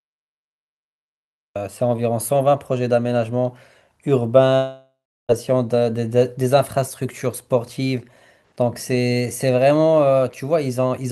plusieurs euh, c'est environ 120 projets d'aménagement urbain, réhabilitation de- de- de- des infrastructures sportives. Donc, c'est, c'est vraiment, euh, tu vois, ils ont, ils